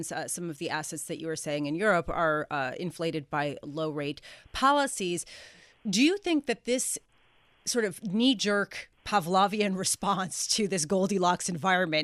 Uh, some of the assets that you were saying in Europe are uh, in inflated by low rate policies. Do you think that this sort of knee jerk Pavlovian response to this Goldilocks environment